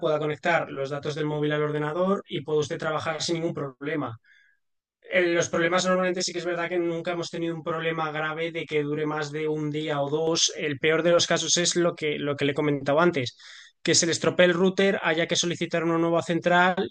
pueda conectar los datos del móvil al ordenador y pueda usted trabajar sin ningún problema el- los problemas normalmente sí que es verdad que nunca hemos tenido un problema grave de que dure más de un día o dos. El peor de los casos es lo que, lo que le he comentado antes, que se le estropee el router, haya que solicitar una nueva central